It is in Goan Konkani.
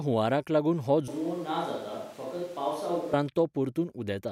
हुंवाराक लागून हो जुंवो ना जाता फकत पावसा उपरांत तो परतून उदेता.